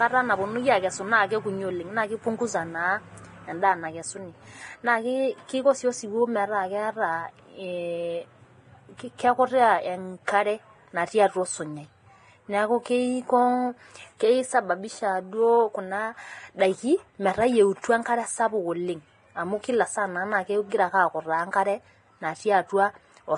kukuni oleng Kekutaa sii osiwuo enkare natii atua osinyai. neeku kisababisha duo Kuna daikin metayieita enkare sapuk oleng